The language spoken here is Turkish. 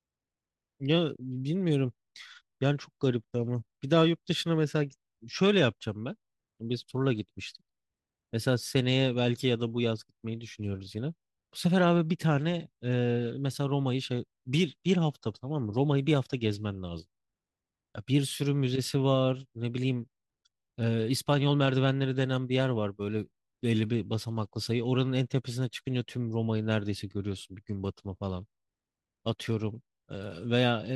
Ya bilmiyorum. Yani çok garipti ama. Bir daha yurt dışına mesela git- şöyle yapacağım ben. Biz turla gitmiştik. Mesela seneye belki ya da bu yaz gitmeyi düşünüyoruz yine. Bu sefer abi bir tane e, mesela Roma'yı şey bir bir hafta tamam mı? Roma'yı bir hafta gezmen lazım. Ya bir sürü müzesi var. Ne bileyim e, İspanyol merdivenleri denen bir yer var böyle belli bir basamaklı sayı. Oranın en tepesine çıkınca tüm Roma'yı neredeyse görüyorsun bir gün batımı falan atıyorum. Ee, veya